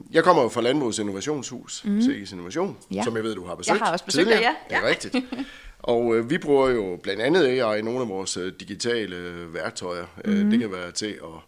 jeg kommer jo fra Landbrugs Innovationshus, mm. CIS Innovation, ja. som jeg ved, du har besøgt Jeg har også besøgt det, ja. ja. Det er rigtigt. Og øh, vi bruger jo blandt andet AI i nogle af vores øh, digitale øh, værktøjer. Mm. Det kan være til at